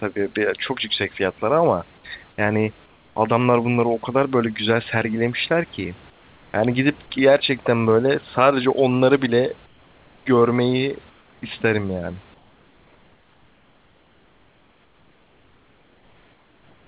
tabii bir, çok yüksek fiyatlara ama yani adamlar bunları o kadar böyle güzel sergilemişler ki yani gidip gerçekten böyle sadece onları bile görmeyi isterim yani.